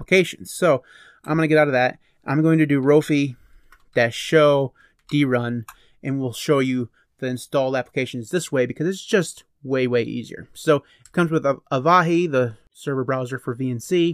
applications. So I'm going to get out of that. I'm going to do Rofi dash show drun and we'll show you the install applications this way because it's just way, way easier. So it comes with Avahi, the server browser for VNC.